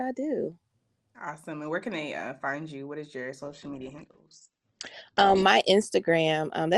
I do. Awesome. And where can they uh, find you? What is your social media handles? Um, my Instagram, um,